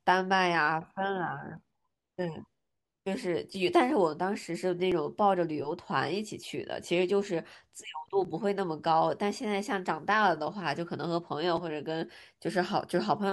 丹麦呀、芬兰。就是就有，但是我当时是那种抱着旅游团一起去的，其实就是自由度不会那么高。但现在像长大了的话，就可能和朋友或者跟就是好就是好朋友